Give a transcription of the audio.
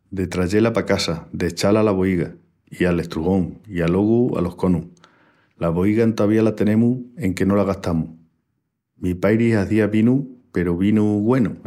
de trayé-la pa casa, d'echá-la ala boiga i al estrujón i alogu alos conus. La boiga entovía la tenemus enque no la gastamus. Mi pairi hazía vinus peru vinus güenus,